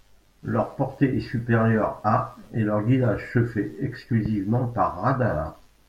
Leur portée est supérieure à et leur guidage se fait exclusivement par radar.